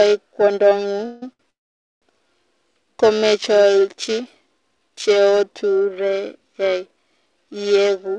kwondongung komecholchi cheoturekei ieku